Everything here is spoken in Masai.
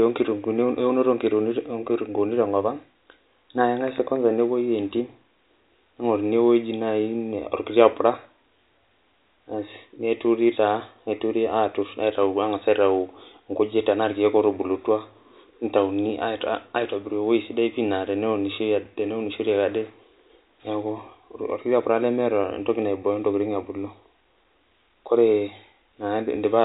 eunoto oonkitunguuni te nkop ang naa kengasi ninye kwasa nepuoi entim ningoruni orpura negasi taa aaturr angas aaitayu irkujit tenaa ninye irkeek ootubukutua nitayuni taa aitobiru ewueji sidai naa teneunishoi ade neeku orkituaa Pura lemeeta entoki naibiyo ntokitin ebulu ore enakata indipa